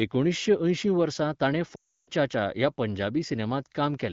एकुणीशें अयशीं वर्सा ताणें 'फौजी च्याच्या' ह्या पंजाबी सिनेमांत काम केलें.